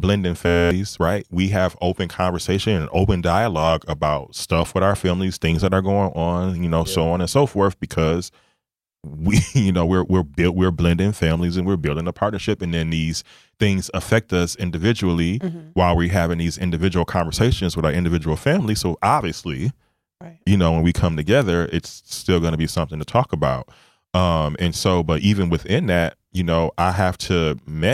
blending families, right? We have open conversation and open dialogue about stuff with our families, things that are going on, you know, yeah. so on and so forth because we you know we're we're built we're blending families and we're building a partnership and then these things affect us individually mm-hmm. while we're having these individual conversations with our individual families so obviously Right. You know, when we come together, it's still going to be something to talk about. Um, and so, but even within that, you know, I have to manage